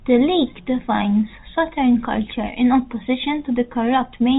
The League defines Southern culture in opposition to the corrupt